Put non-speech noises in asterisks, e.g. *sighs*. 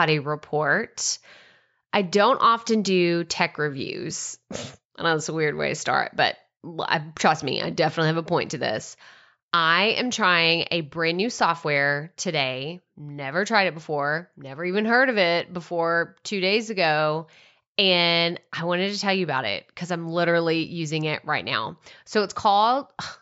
Report. I don't often do tech reviews. *laughs* I know it's a weird way to start, but I, trust me, I definitely have a point to this. I am trying a brand new software today. Never tried it before, never even heard of it before two days ago. And I wanted to tell you about it because I'm literally using it right now. So it's called, *sighs* I